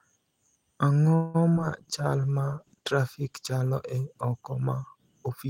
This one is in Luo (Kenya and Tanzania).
Ang�o ma chal ma trafik chalo e oko ma